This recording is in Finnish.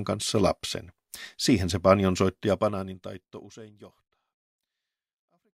kanssa lapsen. Siihen se panjonsoitto ja banaanin taitto usein johtaa.